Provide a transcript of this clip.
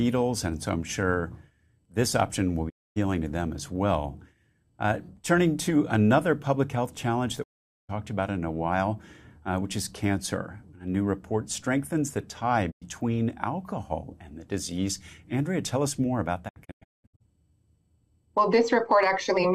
needles, and so I'm sure this option will appealing to them as well. Uh, turning to another public health challenge that talked about in a while, uh, which is cancer. A new report strengthens the tie between alcohol and the disease. Andrea, tell us more about that connection. Well, this report actually